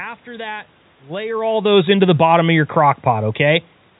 After that, layer all those into the bottom of your crock pot, okay?